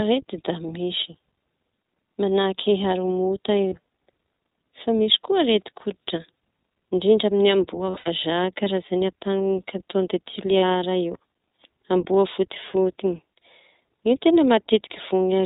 arety da misy manahaky aromota fa misy koa areti-koditra indrindra amin'ny amboa vazaha karaizañy ataony koton de Tuléar io amboa foty foty io. Io teña matetiky voan'ny